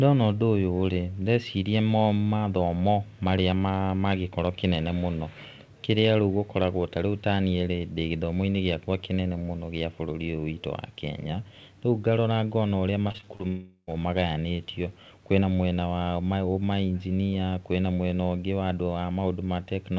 Ndona ũndũ rĩ, ndĩreciria mathomo marĩa magĩkĩro kĩnene mũno, kĩrĩa rĩu gũkoragwo ta rĩu ta niĩ, rĩ ndĩ gĩthomo-inĩ gĩakwa kĩnene mũno gíĩ bũrũri ũyũ witũ wa Kenya. Rĩu ngarara ngona ũrĩa macukuru magayanĩtio, kwĩna mwena wa mainjinia, kwĩna mwena ũngĩ wa andũ a maũndũ ma tekinoronj,